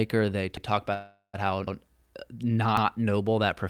maker. They talk about how not noble that